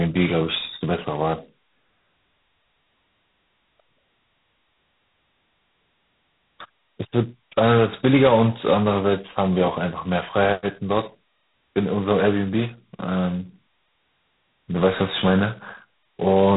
glaube ich, die bessere Wahl. Es wird einerseits billiger und andererseits haben wir auch einfach mehr Freiheiten dort in unserem Airbnb. Ähm, du weißt, was ich meine. Und,